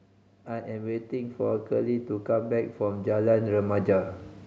I am waiting for Curley to come back from Jalan Remaja